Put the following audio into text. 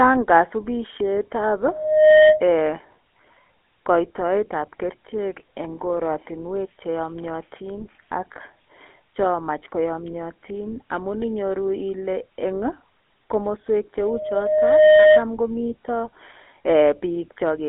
Chang kasupisietab ee koitoetab kerichek eng koratinwek che yamyatin ak chomachkoyamyatin amun inyoru ile eng komoswek cheu choto kocham komito biik cho